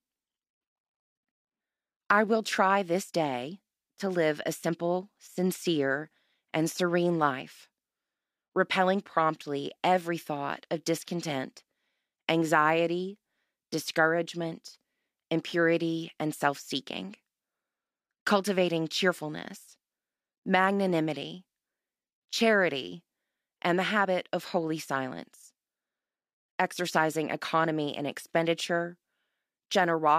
I will try this day to live a simple, sincere, and serene life repelling promptly every thought of discontent, anxiety, discouragement, impurity, and self seeking, cultivating cheerfulness, magnanimity, charity, and the habit of holy silence, exercising economy in expenditure, generosity